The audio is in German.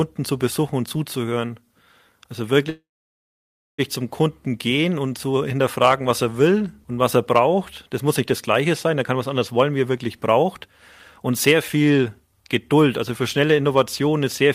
Kunden zu besuchen und zuzuhören. Also wirklich zum Kunden gehen und zu hinterfragen, was er will und was er braucht. Das muss nicht das Gleiche sein, da kann was anderes wollen, wie er wirklich braucht. Und sehr viel Geduld. Also für schnelle Innovationen ist sehr